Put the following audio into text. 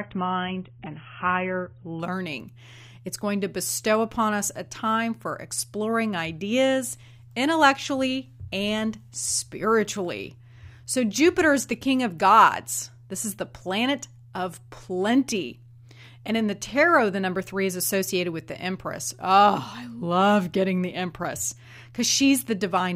mind and higher learning. It's going to bestow upon us a time for exploring ideas, intellectually and spiritually. So, Jupiter is the king of gods. This is the planet of plenty. And in the tarot, the number three is associated with the Empress. Oh, I love getting the Empress because she's the divine